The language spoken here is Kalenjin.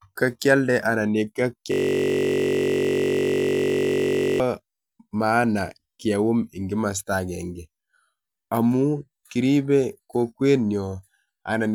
kakialde anan ye kakiam maana ngeum en komosto agenge amun kiribe emenyo ana